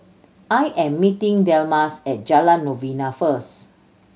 I am meeting Delmas at Jalan Novena first